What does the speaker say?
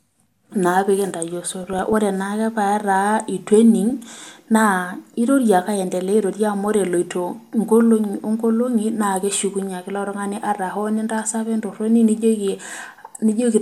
naa pee kintau osotua. ore naake pee etaa eitu ening ,irorie ake aendelea airorie emu ore eloito nkolongi onkolingi naa keshukunye ake ilo tungani ata apa tenitaasi entoroni nijoki